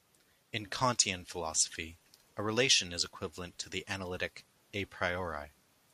In Kantian philosophy, a relation is equivalent to the analytic "a priori".